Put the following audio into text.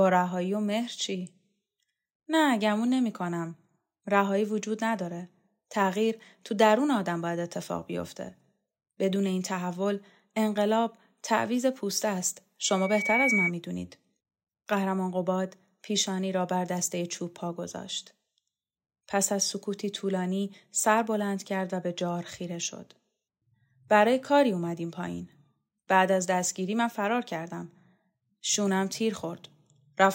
با رهایی و مهر چی؟ نه گمون نمی کنم. رهایی وجود نداره. تغییر تو درون آدم باید اتفاق بیفته. بدون این تحول انقلاب تعویز پوسته است. شما بهتر از من میدونید. قهرمان قباد پیشانی را بر دسته چوب پا گذاشت. پس از سکوتی طولانی سر بلند کرد و به جار خیره شد. برای کاری اومدیم پایین. بعد از دستگیری من فرار کردم. شونم تیر خورد.